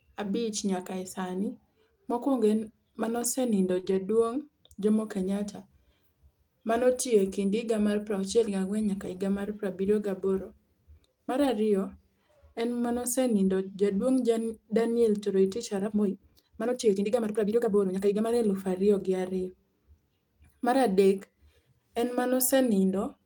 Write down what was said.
abich nyaka e sani. Mokwongo en mane osenindo Jaduong' Jomo Kenyatta mano otiyo e kind higa mar piero auchiel ga ang'wen nyaka higa mar pier abiryo gi aboro. Mar ariyo, en mane osenindo jaduong' Daniel Toroitich arap Moi mano otiyo kind higa piero abiryo gi aboro nyaka higa mar elufu ariyo gi ariyo. Mar adek en mane osenindo